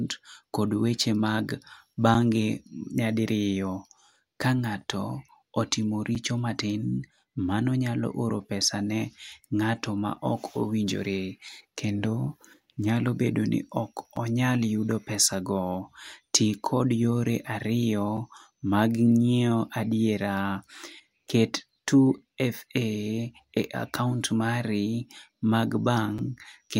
kod weche mag bangi nya diriyo. Ka ng'ato otimo richo matin, mano nyalo ooro pesa ne ng'ato ma ok owinjore. Kendo nyalo bedo ni ok onyal yudo pesa go. Ti kod yore ariyo mag ng'iyo adiera. Ket 2FA e account mari mag bank